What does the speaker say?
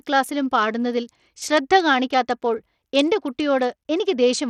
ക്ലാസ്സിലും പാടുന്നതിൽ ശ്രദ്ധ കാണിക്കാത്തപ്പോൾ എന്‍റെ കുട്ടിയോട് എനിക്ക് ദേഷ്യം